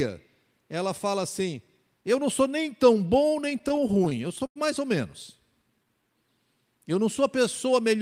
ela fala assim: eu não sou nem tão bom nem tão ruim, eu sou mais ou menos. Eu não sou a pessoa melhor